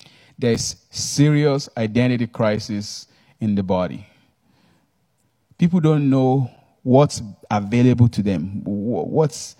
There is serious identity crisis in the body. People don't know what's available to them, what's